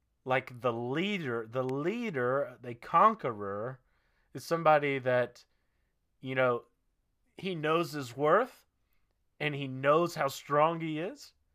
like the leader, the leader, the conqueror is somebody that you know, he knows his worth and he knows how strong he is